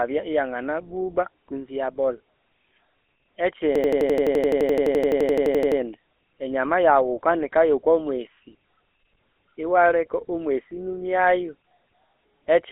iyangana buba kwinzi iyabolha. Ekindi, enyama yaghu ghukanika yo kwa mwisi iwa leka omwisi iniumyayo.